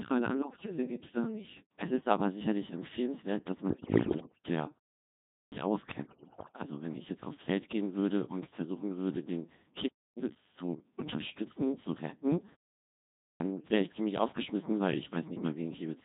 zentrale Anlaufstelle gibt es da nicht. Es ist aber sicherlich empfehlenswert, dass man sich jemanden sucht, der sich auskennt, oder? Also wenn ich jetzt aufs Feld gehen würde und versuchen würde, den Kiebitz zu unterstützen, zu retten, dann wäre ich ziemlich aufgeschmissen, weil ich weiß nicht mal, wie ein Kiebitz